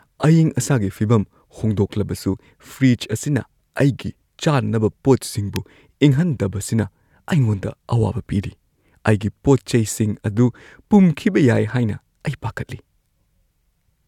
ꯑꯏꯪ-ꯑꯁꯥꯒꯤ ꯐꯤꯚꯝ ꯍꯣꯡꯗꯣꯛꯂꯕꯁꯨ ꯐ꯭ꯔꯤꯖ ꯑꯁꯤꯅ ꯑꯩꯒꯤ ꯆꯥꯅꯅꯕ ꯄꯣꯠꯁꯤꯡꯕꯨ ꯏꯪꯍꯟꯗꯕꯁꯤꯅ ꯑꯩꯉꯣꯟꯗ ꯑꯋꯥꯕ ꯄꯤꯔꯤ – ꯑꯩꯒꯤ ꯄꯣꯠ-ꯆꯩꯁꯤꯡ ꯑꯗꯨ ꯄꯨꯝꯈꯤꯕ ꯌꯥꯏ ꯍꯥꯏꯅ ꯑꯩ ꯄꯥꯈꯠꯂꯤ꯫